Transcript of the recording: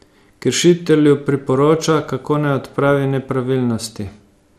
Kršitelju priporoča, kako naj odpravi nepravilnosti.